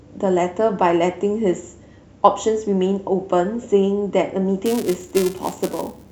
the letter by letting his options remain open saying that a meeting is still possible